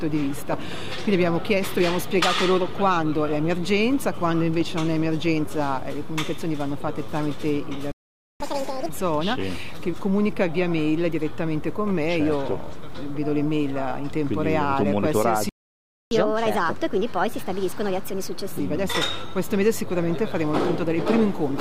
di vista. Quindi abbiamo chiesto, abbiamo spiegato loro quando è emergenza, quando invece non è emergenza eh, le comunicazioni vanno fatte tramite il referente di zona sì. che comunica via mail direttamente con me, io certo. vedo le mail in tempo quindi reale a qualsiasi ora, certo. esatto, e quindi poi si sta stabiliscono le azioni successive. Mm. Adesso questo mese sicuramente faremo il punto del primo incontro,